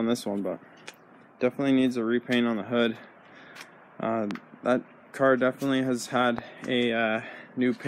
on this one, but definitely needs a repaint on the hood. Uh, that car definitely has had a uh, new